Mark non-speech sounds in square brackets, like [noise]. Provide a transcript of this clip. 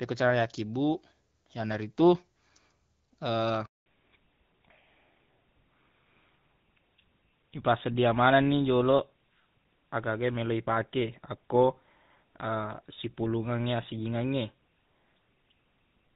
pekko cara yakkibbuq yanaritu [hesitation] ipassedia manenni joloq agaga e meloq ifake akko [hesitation] sipulungengngi assijingengnge